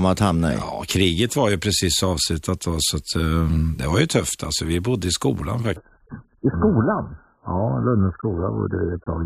att hamna i? Ja, kriget var ju precis avslutat då, så att, um, det var ju tufft. Alltså, vi bodde i skolan faktiskt. I skolan? I, ja, Lönne skola bodde vi ett tag